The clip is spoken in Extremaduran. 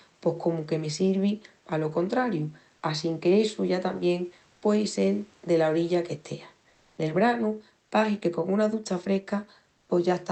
pos comu me sirvi palo contrariu assinque essu ya tamién puei sel dela orilla que estea. Nel branu pahi que con una ducha fresca pos ya estás